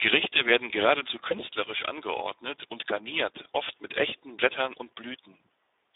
Gerichte werden geradezu künstlerisch angeordnet und garniert, oft mit echten Blättern und Blüten.